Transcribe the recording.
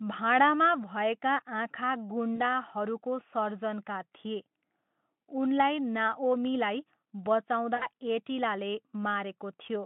भाँडामा भएका आँखा गुन्डाहरूको सर्जनका थिए, उनलाई नाओमीलाई बचाउँदा एटिलाले मारेको थियो।